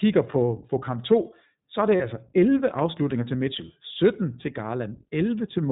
kigger på, på kamp 2, så er det altså 11 afslutninger til Mitchell, 17 til Garland, 11 til